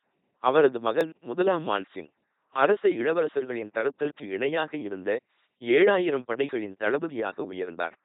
அவரது மகன் முதலாம் மான் சிங், அரச இளவரசர்களின் தரத்திற்கு இணையாக இருந்த ஏழாயிரம் படைகளின் தளபதியாக உயர்ந்தார்.